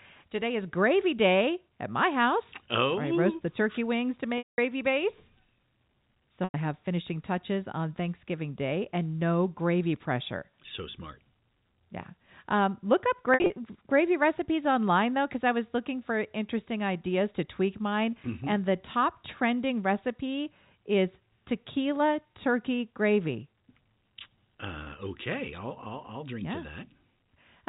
Today is gravy day at my house. Oh. I roast the turkey wings to make gravy base. So have finishing touches on Thanksgiving Day and no gravy pressure. So smart. Yeah. Um, look up gra- gravy recipes online though, because I was looking for interesting ideas to tweak mine. Mm-hmm. And the top trending recipe is tequila turkey gravy. Uh, okay, I'll, I'll, I'll drink yeah. to that.